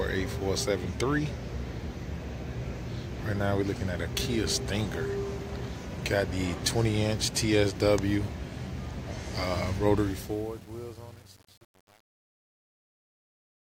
Right now we're looking at a Kia Stinger. Got the 20-inch TSW uh, rotary forged wheels on it, so super light. I guess this is the new performance